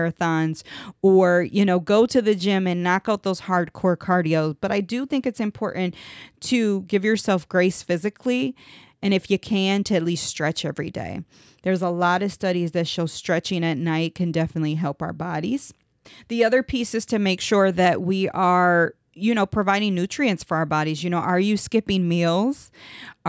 marathons or, you know, go to the gym and knock out those hardcore cardio. But I do think it's important to give yourself grace physically and if you can to at least stretch every day. There's a lot of studies that show stretching at night can definitely help our bodies. The other piece is to make sure that we are you know, providing nutrients for our bodies. You know, are you skipping meals?